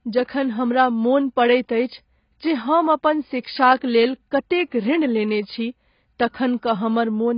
जखन हमरा मन पड़ैत अछि जे हम अपन शिक्षाकलेल कतेक ऋण लेने छी तखन कऽ हमर मन